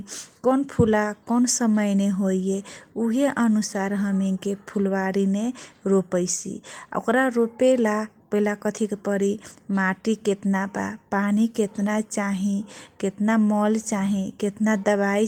कौन पूmला कौन समयने होइए । ऊ अनुसार हमीनके फूलबारी मे रोपैछि । ओकरा रोपेला पहिला कथी करेके परी, माटी केतना बा, पानी केतना चाही, केतना मल्ला चाहि? केतना दबाई